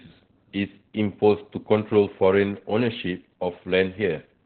is imposed to control foreign ownership of land here